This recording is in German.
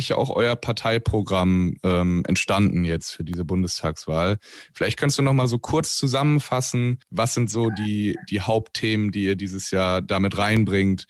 sicher auch euer Parteiprogramm ähm, entstanden jetzt für diese Bundestagswahl. Vielleicht kannst du noch mal so kurz zusammenfassen, was sind so die, die Hauptthemen, die ihr dieses Jahr damit reinbringt